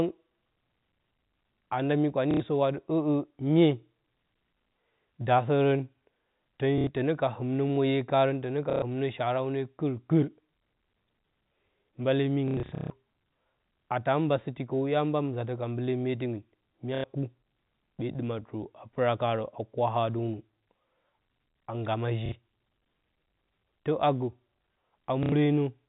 na nda myi kpange səw ati ə'ə myee daasərən tən ənə ka hɨmnə morye kaarən lənə ka hɨmnə sharawne kɨrkɨr mbale miingɨn sə ata mba sɨti kəw ya mba nzaatə ka mbale meetɨ ngɨn mya ku, ɓee ɗɨmatɨrə a pɨra kaarə a kwahadəwnə a nggama je, təagə, a muure nə,